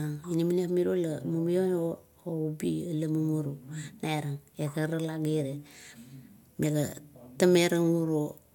inamaniap la mimio iro ubi ula mumuru, nainang eba garala temenang